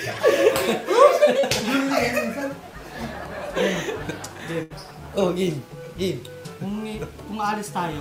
game. Game. Oh, game. Game. Kung, kung aalis tayo.